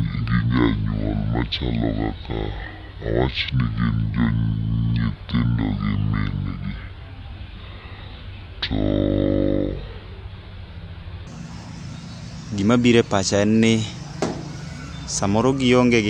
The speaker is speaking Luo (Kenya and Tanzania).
gi janyuol machalo kaka. awach ni gin nyithindo gi min gi. to gimabiro e pacha en ni samoro gionge